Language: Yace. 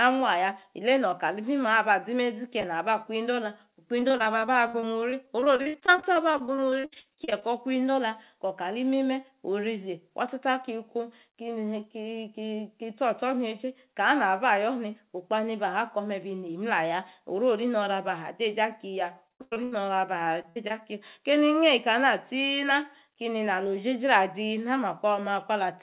niamua-ya, ile na wor kalimimor abazimezi kie naba kwin-dola. Okpo indola ba-ba obimuri. Oriori sta-sta wa abagbimuri, kie kor kwin- dola kkr kalimime orizi wasta-tsa ki-ku, ki tsor o̱tsornaje kana nabayor ni okpo alina. Wakorme be nemlaya, oriori no̱ra baha deje akiya, oriori no̱ra ba ha deje akiya- keni ngyeka ana tsi na keni nanogigra di na. Makwa la